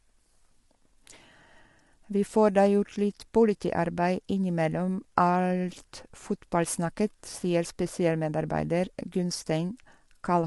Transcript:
- Vi får da gjort litt politiarbeid innimellom alt fotballsnakket, sier spesialmedarbeider Gunnstein